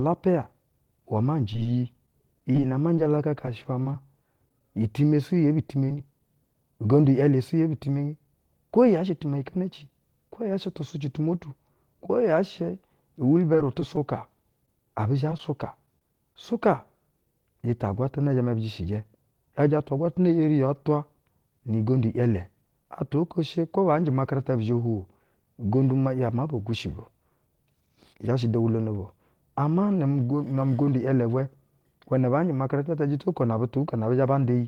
ulapiya iwɛ maa njɛ iyi, iyi nɛ ama jalakaka shɛ iwɛ maa, itimɛ suu yee bi timeni, ugondu i’ɛlɛ suu yee bi timeni, kwo yaa shɛ ti meyi keneci, kwo yaa shɛ tu sucɛ tu umotu, kwo yaa shɛ uwilbayiro tu suka, ɛbi zhɛ suka, suka. Jita-agwatana eri ya twa nu-ugondu i’ɛlɛ, atwa oko shɛ kwo baa nje umakarata, bi zhɛ hwuwo ugondu ya maa bo gwushigo i zha shɛ dowulono buo. Ama nam, na-amɛ ugondu i’ɛlɛ ubua iwɛnɛ baa njɛ umakarata ata, jito uko nab utu bu ko na ɛbi zha nda iyi,